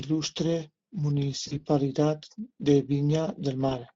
Ilustre Municipalidad de Viña del Mar.